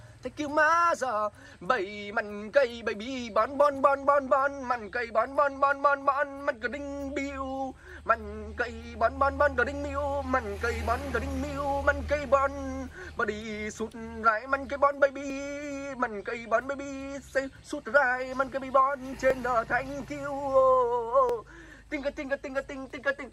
Thank you mother bảy mặn cây baby Bon bon bon bon bon Mặn cây bon bon bon bon bon Mặn cờ đinh bi mình cây bón bón bón cờ đinh miu mình cây bón cờ đinh miu mình cây bón bà đi sút rải mình cây bón baby mình cây bón baby say sút rải mình cây bón trên đờ thanh kêu tinh cái tinh cái tinh cái tinh tinh cái tinh